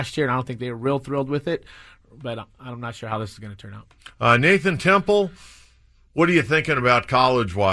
year, and I don't think they were real thrilled with it but I'm not sure how this is going to turn out. Uh, Nathan Temple, what are you thinking about college